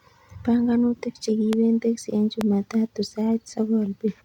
Panganutik che kiipen teksi en jumatatu sait sogol bet